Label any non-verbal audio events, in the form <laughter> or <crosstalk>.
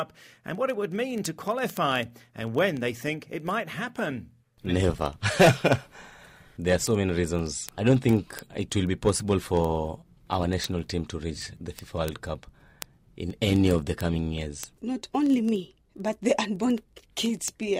and what it would mean to qualify and when they think it might happen. Never. <laughs> there are so many reasons. I don't think it will be possible for our national team to reach the FIFA World Cup in any of the coming years. Not only me, but the unborn kids here